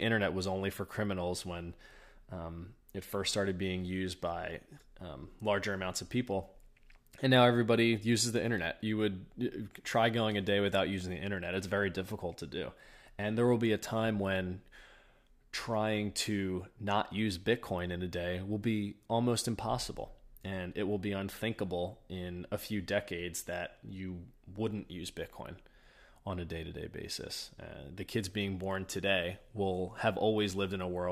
internet was only for criminals when um, it first started being used by um, larger amounts of people and now everybody uses the internet you would try going a day without using the internet it's very difficult to do and there will be a time when trying to not use Bitcoin in a day will be almost impossible. And it will be unthinkable in a few decades that you wouldn't use Bitcoin on a day to day basis. Uh, the kids being born today will have always lived in a world